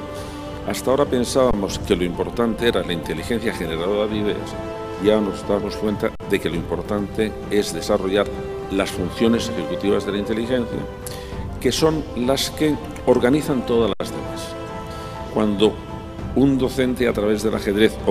Hasta ahora pensábamos que lo importante era la inteligencia generadora de ideas. Ya nos damos cuenta de que lo importante es desarrollar las funciones ejecutivas de la inteligencia, que son las que organizan todas las demás. Cuando un docente a través del ajedrez o